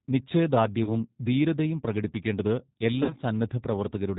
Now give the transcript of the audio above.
നിശ്ചയദാർഢ്യവും ധീരതയും പ്രകടിപ്പിക്കേണ്ടത് എല്ലാ സന്നദ്ധപ്രവർത്തകരുടെയും